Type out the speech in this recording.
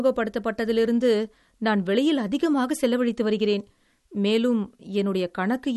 அறிமுகப்படுத்தப்பட்டதிலிருந்து, நான் வெளியில் அதிகமாகச் செலவழித்து வருகிறேன், மேலும் என்னுடைய கணக்கு